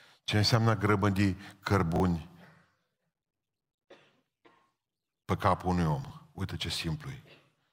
Ce înseamnă grăbândi cărbuni pe capul unui om? Uite ce simplu e.